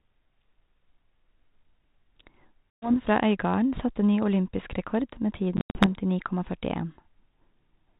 fra Øygarden satte ny olympisk rekord med tiden 59,41.